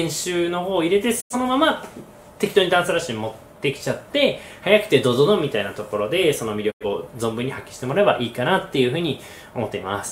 習の方を入れて、そのまま適当にダンスラッシュに持ってきちゃって、早くてドドドみたいなところで、その魅力を存分に発揮してもらえばいいかなっていうふうに思っていま